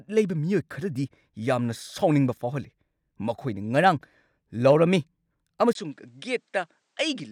ꯂꯩꯕ ꯃꯤꯑꯣꯏ ꯈꯔꯗꯤ ꯌꯥꯝꯅ ꯁꯥꯎꯅꯤꯡꯕ ꯐꯥꯎꯍꯜꯂꯤ꯫ ꯃꯈꯣꯏꯅ ꯉꯔꯥꯡ ꯂꯥꯎꯔꯝꯃꯤ ꯑꯃꯁꯨꯡ ꯒꯦꯠꯇ ꯑꯩꯒꯤ